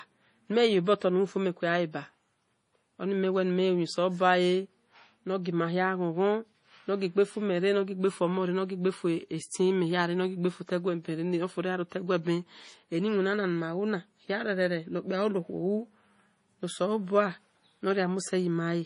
miyobotaluhnfiomekea aba onwewenme niniosebua naqemahe qhon qhon no jaqafumere ojaqafudure ajaqafuomore naj aqafutimere aoqamana qhon qhon nfuota iqueben re ni ofure anolta iqueben niwinana namaha rerere no kpi-kpo u nouho u noselebua niremusenima a